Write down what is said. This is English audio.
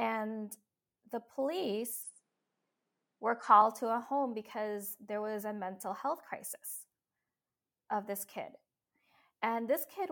and the police were called to a home because there was a mental health crisis of this kid. And this kid